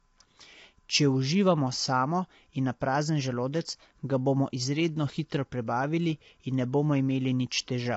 Če uživamo samo in na prazen želodec, ga bomo izredno hitro prebavili in ne bomo imeli nič težav.